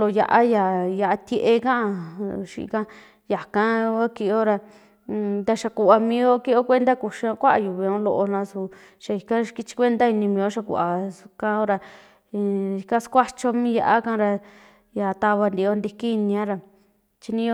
ya'a, ya ya'a tiee kaao xii ika yaka kua kiora untaxa kuva mioo kio cuenta kuxiuo a kuaa yuvi a loona su xa ikaa chikuenta ini mio xaa kuvaa ikaora ikaa sukuachio mi yiaa ikara ya tava ntiiyo ntiki inia ra chinio